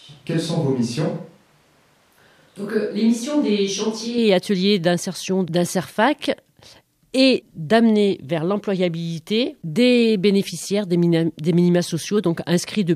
Quelles sont vos missions donc, euh, les missions des chantiers et ateliers d'insertion d'Inserfac, et d'amener vers l'employabilité des bénéficiaires des, minima, sociaux, donc inscrits